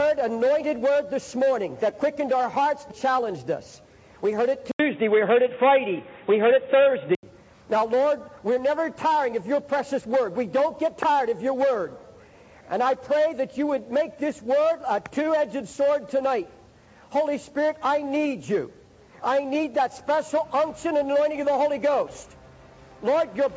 heard anointed Word this morning that quickened our hearts, and challenged us. We heard it Tuesday. We heard it Friday. We heard it Thursday. Now, Lord, we're never tiring of your precious word. We don't get tired of your word. And I pray that you would make this word a two-edged sword tonight. Holy Spirit, I need you. I need that special unction and anointing of the Holy Ghost. Lord, you're